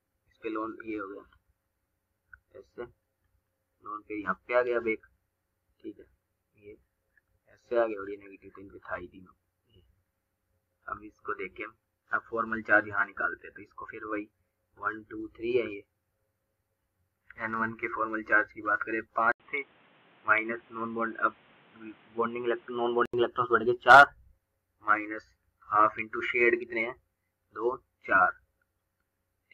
पे लोन ये हो गया ऐसे लोन पे यहाँ पे आ गया अब एक ठीक है ये ऐसे आ गया और ये नेगेटिव तीन पे था ही तीनों अब इसको देखें अब फॉर्मल चार्ज यहाँ निकालते हैं तो इसको फिर वही वन टू थ्री है ये एन वन के फॉर्मल चार्ज की बात करें पांच थे माइनस नॉन बॉन्ड अब bonding electron non bonding electron बढ़ गए चार माइनस हाफ इंटू शेड कितने हैं दो चार